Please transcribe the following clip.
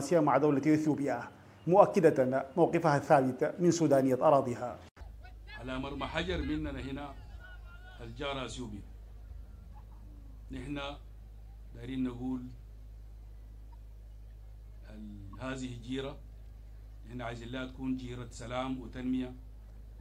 مع دولة إثيوبيا مؤكدة موقفها الثابت من سودانية أراضيها على مرمى حجر مننا هنا الجارة أثيوبيا نحن دايرين نقول هذه الجيرة نحن عايزين لها تكون جيرة سلام وتنمية